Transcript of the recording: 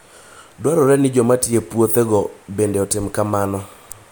Dwarore ni joma tiyo e puothego bende otim kamano.